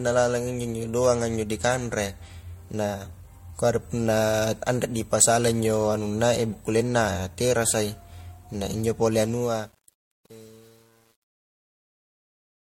lalang injo njo doanga dikanre, nah kuanre punna anre dipasalai injo anunna bukkulengna a terasai, nah injo pole anua juku anua nu mainga